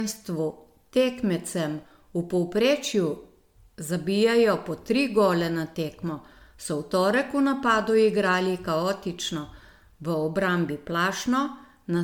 prvenstvu tekmecem v povprečju zabijajo po tri gole na tekmo, so v torek v napadu igrali kaotično, v obrambi plašno, na